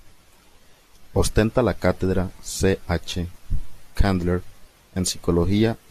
Ostenta la cátedra C. H. Candler en Psicología